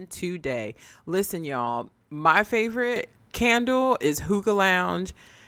today. Listen, y'all, my favorite candle is Hookah Lounge